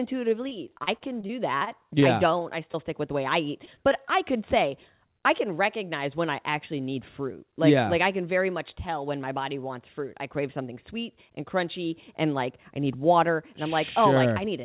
intuitively eat. I can do that. Yeah. I don't. I still stick with the way I eat. But I could say, I can recognize when I actually need fruit. Like yeah. like I can very much tell when my body wants fruit. I crave something sweet and crunchy and like I need water and I'm like, sure. "Oh, like I need